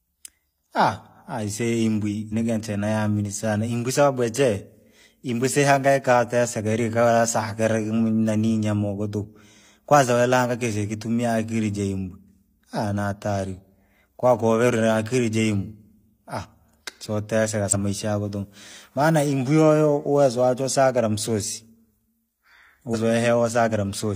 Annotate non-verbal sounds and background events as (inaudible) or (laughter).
(hesitation) aisee imbwi, ni antu chenayaminia sana imbwi sababu dee, imbwi siyahangaik tesika eri ikawa yasaka hara nanii nyama huko tuku, kwanza wilanga kintu chekitumia akiri jaimbwi, (hesitation) nohatari. Kwako uviri na akiri jaimbwi, (hesitation) soyotereka maisha yato tuku, maana imbwi yoyo uwezo wachwe yo sakire msosi, uwezo wahe wayo sakira msosi,